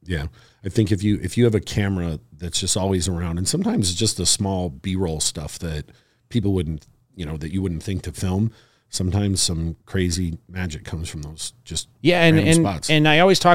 yeah i think if you if you have a camera that's just always around and sometimes it's just the small b-roll stuff that people wouldn't you know that you wouldn't think to film sometimes some crazy magic comes from those just yeah and and, spots. and i always talk